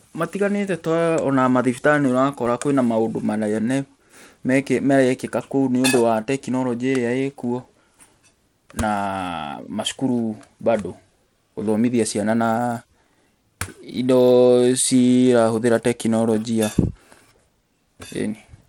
matiganĩte ta ona mathibitarĩ nĩũrakora kwĩna maũndũ manene marekĩka kũu nĩũndũ wa teknoronjĩ ĩrĩa ĩkuo, na macukuru bado gũthomithia ciana na indo cirahũthĩra teknolojia. Ĩni.